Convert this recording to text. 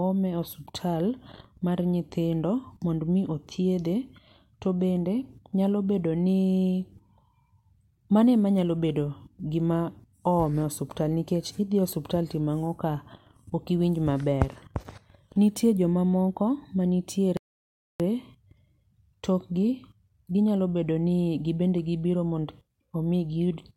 oome e osiptal mar nyithindo to koro oome mondo mi othiedhe. To bende nyalo bedo ni mano ema nyalo bedo gima oomo e osiptal nikech idhi e osiptal timo ang'o ka ok iwinj maber. Nitiere joma moko manitiere tok gi ginyalo bedo ni gin bende gibiro mondo giyud